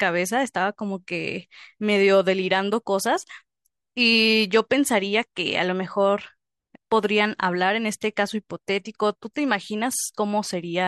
cabeza, estaba como que medio delirando cosas. Y yo pensaría que a lo mejor podrían hablar en este caso hipotético. ¿Tú te imaginas cómo sería